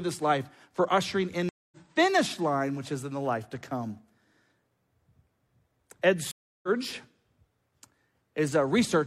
this life for ushering in finish line, which is in the life to come. Ed Surge is a researcher